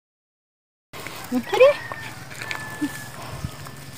Aray.